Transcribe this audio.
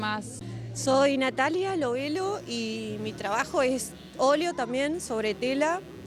formas. Soy Natalia Lovelo y mi trabajo es óleo también sobre tela